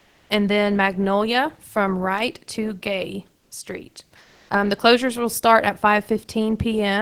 and then Magnolia from Wright to Gay. Street. Um, the closures will start at 5:15 p.m.